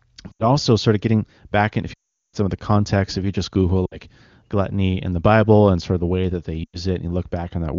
also, sort of getting back, and if some of the context, if you just Google like gluttony in the Bible and sort of the way that they use it, and you look back on that